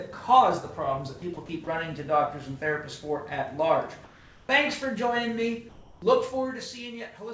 that cause the problems that people keep running to doctors and therapists for at large. Thanks for joining me. Look forward to seeing you at